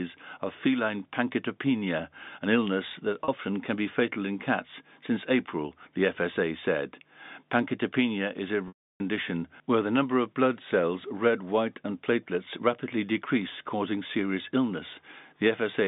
of feline pancytopenia, an illness that often can be fatal in cats, since April, the FSA said. Pancytopenia is a rare condition where the number of blood cells, red, white, and platelets rapidly decrease, causing serious illness. The FSA